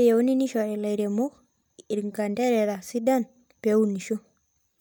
keyieni nishori laremok irnganderera sidan peunisho